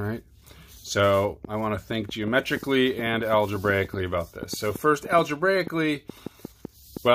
right. So I want to think geometrically and algebraically about this. So first, algebraically,